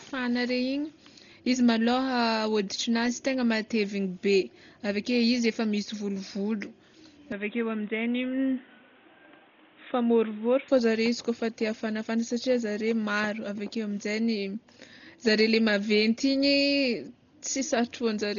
hafana re igny izy malôha hoditrinazy tegna matevigny be, aveke izy efa misy volovolony aveke amizegny famôrovôro fô zareo izy kôfa te hafanafana satria zare maro, aveke aminjegny zareo le maventy igny tsy sarotro hoanjareo